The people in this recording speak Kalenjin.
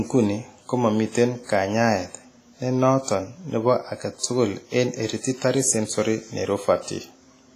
inguni komaamiten kanyaayet ne nooton nebo age tugul en hereditary sensory neuropathy